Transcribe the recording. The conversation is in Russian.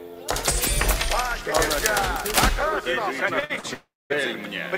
Цель мне.